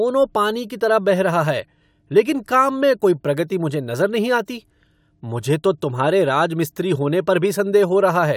पानी की तरह बह रहा है लेकिन काम में कोई प्रगति मुझे नज़र नहीं आती, मुझे तो तुम्हारे राजमिस्त्री होने पर भी संदेह हो रहा है।